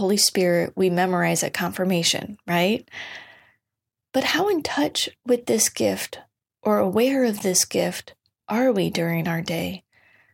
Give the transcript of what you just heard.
Holy Spirit we memorize at confirmation, right? But how in touch with this gift or aware of this gift are we during our day?